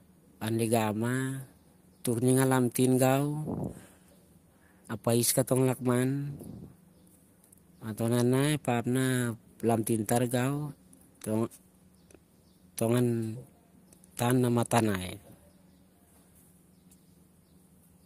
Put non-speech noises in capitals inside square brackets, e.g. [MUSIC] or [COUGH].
apa ninga mah tuk ting na lamtin gau. [NOISE] Apa- is- katong lakman onep ap- na lamtin tar gau- tong an- ta- an- namatanai